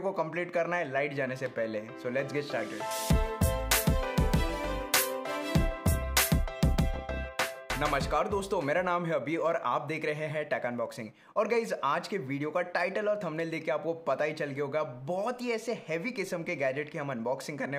को कंप्लीट करना है लाइट जाने से पहले सो लेट्स गेट स्टार्टेड नमस्कार दोस्तों मेरा नाम है अभी और आप देख रहे हैं टैक अनबॉक्सिंग और गाइज आज के वीडियो का टाइटल और थंबनेल देख के आपको पता ही चल गया होगा बहुत ही ऐसे हैवी किस्म के गैजेट की हम अनबॉक्सिंग करने